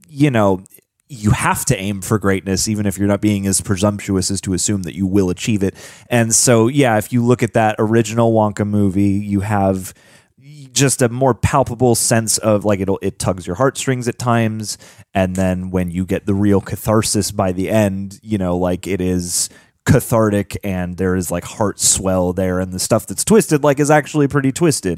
you know you have to aim for greatness, even if you're not being as presumptuous as to assume that you will achieve it. And so, yeah, if you look at that original Wonka movie, you have just a more palpable sense of like it'll it tugs your heartstrings at times, and then when you get the real catharsis by the end, you know, like it is cathartic and there is like heart swell there and the stuff that's twisted like is actually pretty twisted